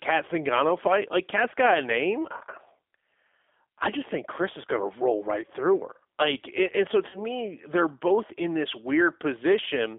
Cat Zingano fight. Like Cat's got a name. I just think Cris is going to roll right through her. Like, and so to me, they're both in this weird position.